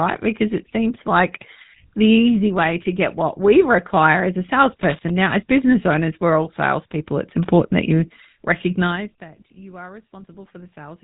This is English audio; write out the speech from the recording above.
right? Because it seems like the easy way to get what we require as a salesperson. Now, as business owners, we're all salespeople. It's important that you recognize that you are responsible for the sales